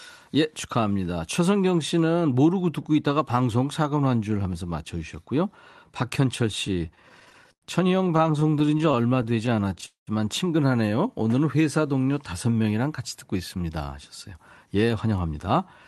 예, 축하합니다. 최성경 씨는 모르고 듣고 있다가 방송 사건 환줄 하면서 맞춰주셨고요. 박현철 씨, 천희영 방송 들은 지 얼마 되지 않았지만 친근하네요. 오늘은 회사 동료 5 명이랑 같이 듣고 있습니다. 하셨어요. 예, 환영합니다.